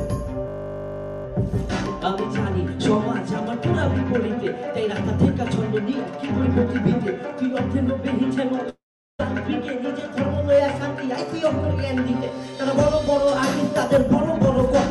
আমি জানি সমাজ কিলাবি পড়িতে তাই রাস্তা থেকে ছন্দ নিয়ে কি করি পৃথিবীতে তুই অর্থে লোভে হিছে যান্ত্রিকে নিজে ধর্ম লয়া শান্তি আইসি অক্ষর জ্ঞান দিতে তারা বড় বড় আমি তাদের বড় বড় কথা